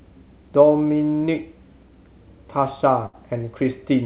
Domonique Tarsha and Kirsten